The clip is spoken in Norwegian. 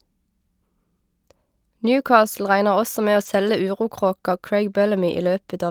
Newcastle regner også med å selge urokråka Craig Bellamy i løpet